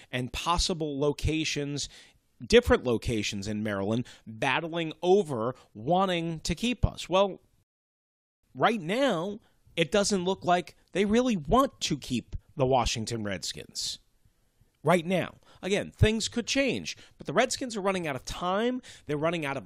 and possible locations, different locations in Maryland, battling over wanting to keep us. Well, right now, it doesn't look like they really want to keep the Washington Redskins. Right now. Again, things could change, but the Redskins are running out of time. They're running out of